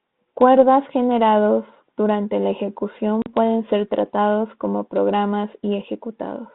Cuerdas generados durante la ejecución pueden ser tratados como programas y ejecutados.